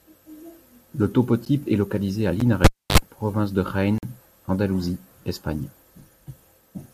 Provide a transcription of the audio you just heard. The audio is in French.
Le topotype est localisé à Linares, province de Jaén, Andalousie, Espagne.